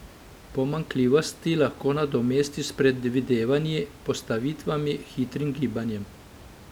Pomanjkljivosti lahko nadomesti s predvidevanji, postavitvami, hitrim gibanjem.